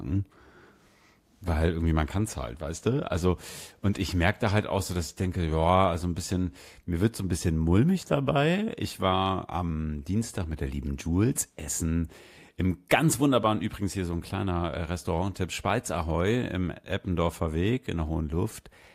Weil irgendwie man kann es halt, weißt du? Also, und ich merke da halt auch so, dass ich denke, ja, also ein bisschen, mir wird so ein bisschen mulmig dabei. Ich war am Dienstag mit der lieben Jules essen im ganz wunderbaren, übrigens hier so ein kleiner äh, Restaurant-Tipp, Schweiz Ahoy im Eppendorfer Weg in der Hohen Luft